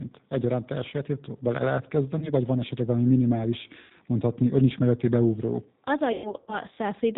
egyaránt elsajátító? Bele lehet kezdeni, vagy van esetleg valami minimális, mondhatni, önismereti beugró? Az a jó a self